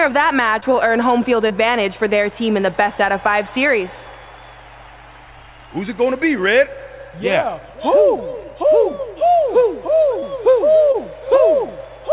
of that match will earn home field advantage for their team in the best out of five series. Who's it going to be, Red? Yeah. yeah. Who? Who?